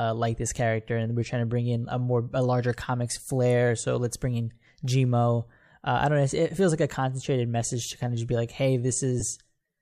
uh, like this character, and we're trying to bring in a more a larger comics flair, so let's bring in Gmo. Uh, I don't know. It feels like a concentrated message to kind of just be like, "Hey, this is